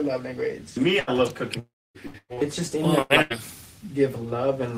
love language? Me, I love cooking people. It's just in you like, give love and